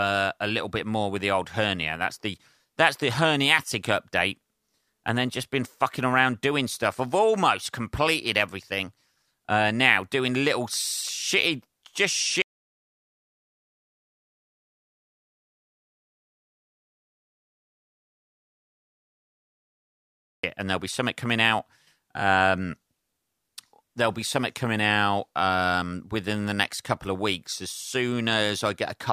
uh, a little bit more with the old hernia. That's the that's the herniatic update, and then just been fucking around doing stuff. I've almost completed everything uh, now, doing little shitty, just shitty shit! And there'll be something coming out. Um, there'll be something coming out um, within the next couple of weeks. As soon as I get a couple